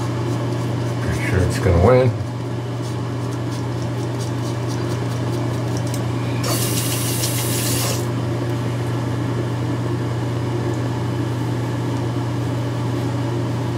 pretty sure it's going to win.